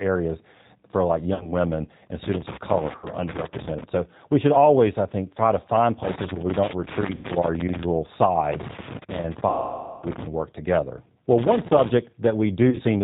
areas for like young women and students of color who underrepresented. So we should always, I think, try to find places where we don't retreat to our usual sides and find we can work together. Well, one subject that we do seem to